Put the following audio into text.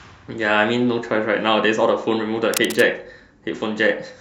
ya I mean no choice right nowadays all the phone remove the head Jack headphone Jack